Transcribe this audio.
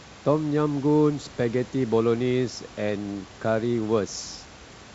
Tom Yam Goong Spaghetti Bolognese and Currywurst